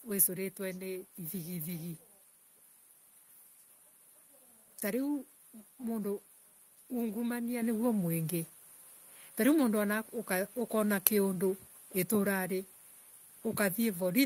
wicuritwe ni ithigithigi. Tariu mundu. ungumania niguo mwingi. Tariu mundu ana ukona kiundu iturari ukathie polithi